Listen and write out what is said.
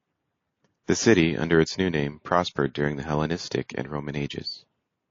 The city, under its new name, prospered during the Hellenistic and Roman Ages.